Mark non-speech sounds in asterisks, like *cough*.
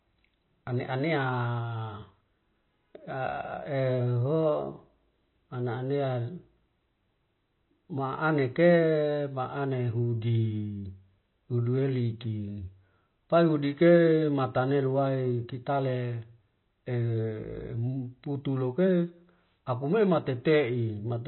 *noise* aneanea *hesitation* ho aneanea ma aneke ma ane hudi uluweliki paiudike mate luwai kitale *hesitation* putu loke aku mei mate'tei